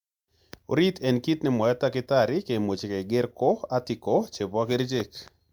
Orit en kit ne mwae takitatari kimuche keger ko Article chepo kerichek.